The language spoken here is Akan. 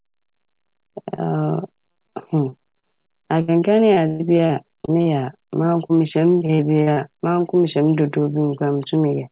Akenkan yɛ adze bi a meyɛ a manko mehyɛ me beebi a manko mehyɛ mo dodoow bi mu koraa mutum meyɛ.